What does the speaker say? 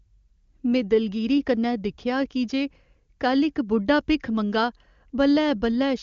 में दलगीरी कन्नै दिक्खेआ की जे कल्ल इक बुड्ढा भिक्खमंगा बल्लै बल्लै